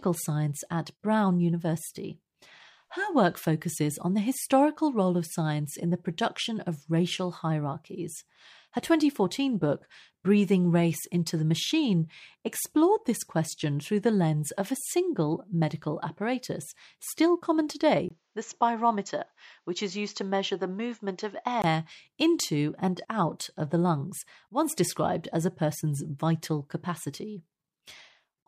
Science at Brown University. Her work focuses on the historical role of science in the production of racial hierarchies. Her 2014 book, Breathing Race into the Machine, explored this question through the lens of a single medical apparatus, still common today, the spirometer, which is used to measure the movement of air into and out of the lungs, once described as a person's vital capacity.